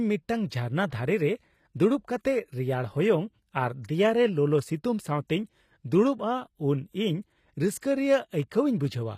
ᱤᱧ ᱢᱤᱫᱴᱟᱝ ᱡᱷᱟᱨᱱᱟ ᱫᱷᱟᱨᱮ ᱨᱮ ᱫᱩᱲᱩᱵ ᱠᱟᱛᱮ ᱨᱮᱭᱟᱲ ᱦᱚᱭᱚᱝ ᱟᱨ ᱫᱮᱭᱟ ᱨᱮ ᱞᱚᱞᱚ ᱥᱤᱛᱩᱝ ᱥᱟᱣᱛᱮᱧ ᱫᱩᱲᱩᱵᱼᱟ ᱩᱱ ᱤᱧ ᱨᱟᱹᱥᱠᱟᱹ ᱨᱮᱭᱟᱜ ᱟᱹᱭᱠᱟᱹᱣ ᱤᱧ ᱵᱩᱡᱷᱟᱹᱣᱟ